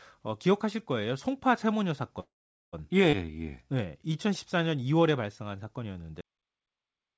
어, 기억하실 거예요. 송파 세모녀 사건. 예, 예, 예. 네, 2014년 2월에 발생한 사건이었는데요. 컸었잖아요.